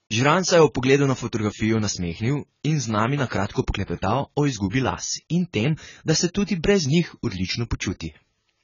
Žirant se je ob pogledu na fotografijo nasmehnil in z nami na kratko poklepetal o izgubi las in tem, da se tudi brez njih odlično počuti.